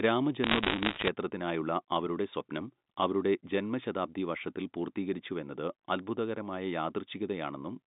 രാമജന്മഭൂമി ക്ഷേത്രത്തിനായുള്ള അവരുടെ സ്വപ്നം അവരുടെ ജന്മശതാബ്ദി വർഷത്തിൽ പൂർത്തീകരിച്ചുവെന്നത് അത്ഭുതകരമായ യാദൃച്ഛികതയാണെന്നും